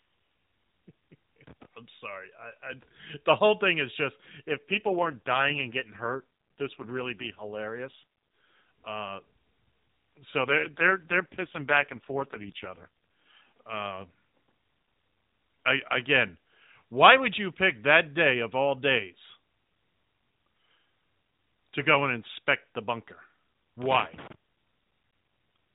I'm sorry. I, I, the whole thing is just if people weren't dying and getting hurt, this would really be hilarious. Uh, so they're they're they're pissing back and forth at each other. Uh, I again, why would you pick that day of all days to go and inspect the bunker? Why?